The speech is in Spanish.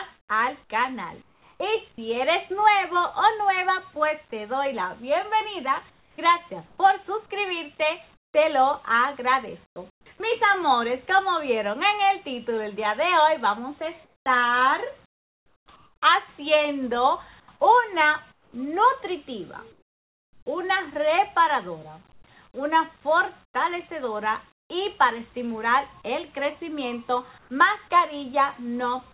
al canal. Y si eres nuevo o nueva, pues te doy la bienvenida. Gracias por suscribirte, te lo agradezco. Mis amores, como vieron en el título del día de hoy, vamos a estar haciendo una nutritiva, una reparadora, una fortalecedora y para estimular el crecimiento, mascarilla nocturna.